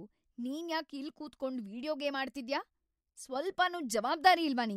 ನೀನ್ಯಾಕ್‌ ಇಲ್ಲ್ ಕೂತ್ಕೊಂಡ್ video game ಆಡ್ತಿದ್ಯಾ? ಸ್ವಲ್ಪನೂ ಜವಾಬ್ದಾರಿ ಇಲ್ವಾ